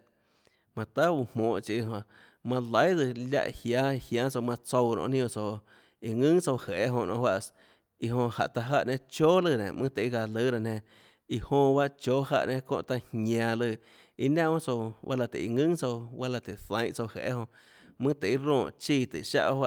dehâ manã thaà guã jmonhå chiês manã laihà tsøã láhå jiáâ jiánâ tsouã manã tsouã nonê nin tsoå iã ðùnà jeê jonã nionê juáhãs iâ jonã taã jáhã nénâ chóà lùã nénå mønâ tøhê çaã lùâ raã nenã iã jonã bahâ chóâ jáhã nénâ çounã taã jianã lùã i naunà guiohà tsouã guaâ láhå tùhå iâ ðùnà tsouã guaâ laã tùhå zainhå tsouã jeê jonã mønã tøhê roè chíã tùhå siáhã